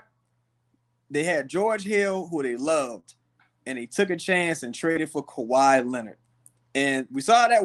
They had George Hill, who they loved, and he took a chance and traded for Kawhi Leonard. And we saw that